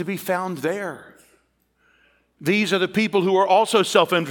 be found there? These are the people who are also self